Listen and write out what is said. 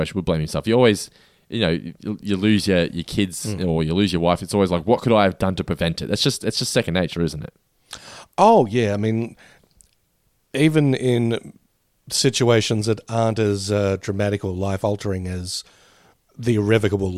would blame himself. You always, you know, you, you lose your, your kids mm. or you lose your wife. It's always like, what could I have done to prevent it? That's just, it's just second nature, isn't it? Oh, yeah. I mean, even in situations that aren't as uh, dramatic or life altering as the irrevocable